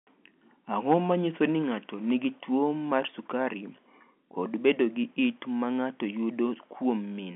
Ang’o ma nyiso ni ng’ato nigi tuwo mar sukari kod bedo gi it ma ng’ato yudo kuom min?